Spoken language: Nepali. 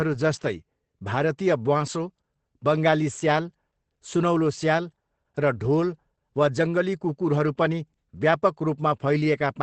जस्तै भारतीय ब्वाँसो, बङ्गाली स्याल, सुनौलो स्याल, र ढोल वा जङ्गली कुकुरहरू पनि व्यापक रूपमा फैलिएका